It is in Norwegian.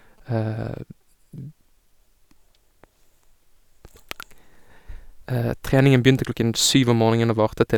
Treningen begynte klokken syv om morgenen og varte